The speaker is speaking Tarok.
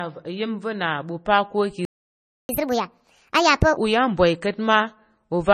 yin vena ɓu pa̱ ko ka̱ zər ɓu ya iya pa̱ uya mbwai ka̱t ma ovan